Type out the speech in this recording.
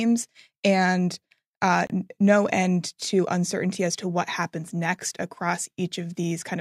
and uh, no end to uncertainty as to what happens next across each of these kind